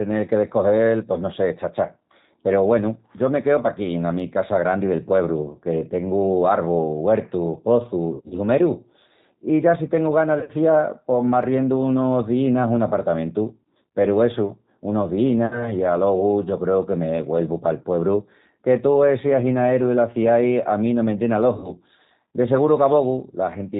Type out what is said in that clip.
tenel que descogel… pos no sé, chacha! Peru güenu yo me queu paquí ena mi casa grandi del puebru, que tengu arvus, güertu, pozus i humeru. I ya si tengu gana de ciá pos m'arriendu unus díinas un apartamentu; peru, essu, unus diínas i alogu yo creu que me güelvu pal puebru que tó essi aginaeru delas ciais a mi no m'enllena l'oju. De seguru que a vogu, la genti